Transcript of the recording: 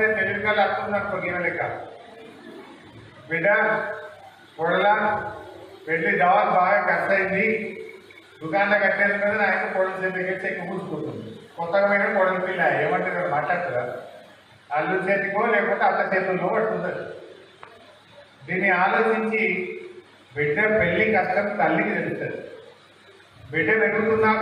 తెలుగు కళ్ళు అత్తుంది అనుకో లెక్క బిడ్డ కొడలా వెళ్ళి జవాబు బాగా ఖర్చు అయింది దుకాణంలో కట్టేది కదా నాకు కోడలు చేతి దగ్గర చెక్కు పూసుకుంటుంది కొత్తగా పోయిన కోడలు పిల్ల ఏమంటారు మాట్లాడుతుందా అల్లు చేతికో లేకపోతే అత్త చేతుల్లో పడుతుంది దీన్ని ఆలోచించి బిడ్డ పెళ్లి కష్టం తల్లికి తెలుస్తుంది బిడ్డ పెరుగుతున్నా